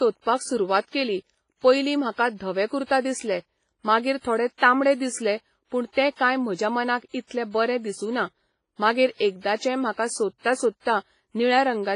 सोदपाक सुरवात केली.पयलीं म्हाका धवे कुर्ता दिसले, मागीर थोडे तांबडे दिसले पूण ते कांय म्हज्या मनाक इतले बरें दिसूना मागीर एकदाचें म्हाका सोदता सोदता निळ्या रंगाचे